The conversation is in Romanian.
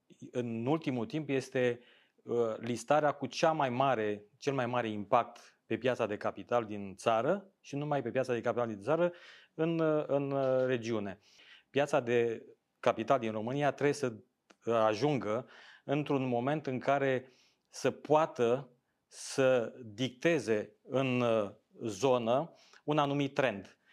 în ultimul timp este listarea cu cea mai mare, cel mai mare impact pe piața de capital din țară și numai pe piața de capital din țară în, în uh, regiune. Piața de capital din România trebuie să uh, ajungă într-un moment în care să poată să dicteze în uh, zonă un anumit trend.